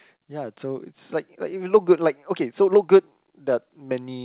ya so it's like like you look good like okay so look good there're many